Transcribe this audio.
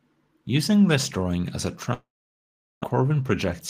Using this drawing as a Trump, Corwin projects